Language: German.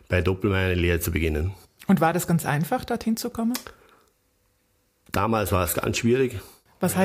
bei Doppelmeier eine Lehre zu beginnen. Und war das ganz einfach, dorthin zu kommen? Damals war es ganz schwierig. Was